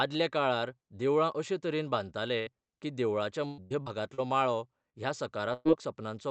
आदल्या काळार देवळां अशें तरेन बांदताले की देवळाच्या मध्य भागांतलो माळो ह्या सकारात्मक संपदनाचो